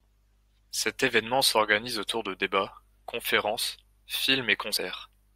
Cet événement s’organise autour de débats, conférences, films et concerts.